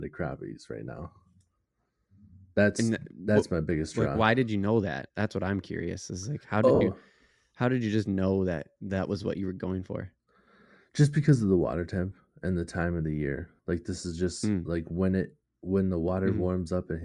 of crappies right now. That's and, that's wh- my biggest Like, why did you know that? That's what I'm curious. Is like how did oh. you how did you just know that that was what you were going for? Just because of the water temp and the time of the year. Like this is just mm. like when it when the water mm. warms up and